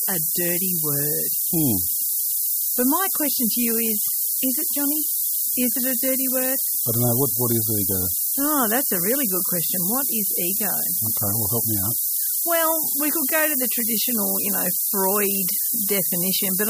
a dirty word. Hmm. But my question to you is is it, Johnny? Is it a dirty word? I don't know. What What is ego? Oh, that's a really good question. What is ego? Okay, well, help me out. Well, we could go to the traditional, you know, Freud definition, but